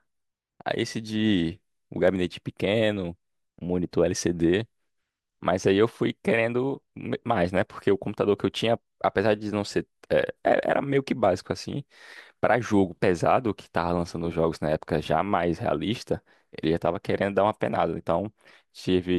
a esse de um gabinete pequeno, um monitor LCD. Mas aí eu fui querendo me- mais, né? Porque o computador que eu tinha, apesar de não ser. é, é- era meio que básico, assim. Para jogo pesado, que tava lançando os jogos na época já mais realista, ele já tava querendo dar uma penada. Então, tive